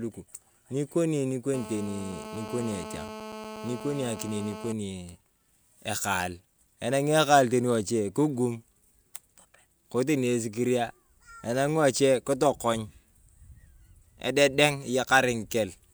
luku. Nyikori nyikowi teni nyikoni echeng’ nyikoni akinee nyikoni ekaal. Enang’i ekaal teni wache kigum, kori teni esikiria enang’i wache kitokony. Ededeng eyakar ng’ikel,